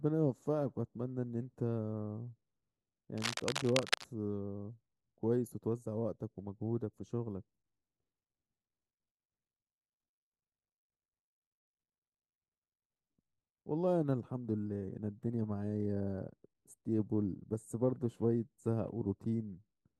ربنا يوفقك واتمنى ان انت يعني تقضي وقت آه، كويس وتوزع وقتك ومجهودك في شغلك والله انا الحمد لله انا الدنيا معايا ستيبل بس برضه شوية زهق وروتين